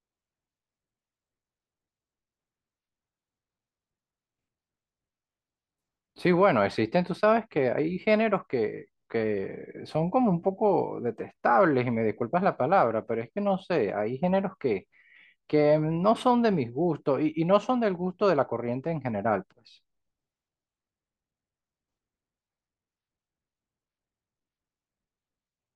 Sí, bueno, existen, tú sabes que hay géneros que, que son como un poco detestables, y me disculpas la palabra, pero es que no sé, hay géneros que, que no son de mis gustos y, y no son del gusto de la corriente en general, pues.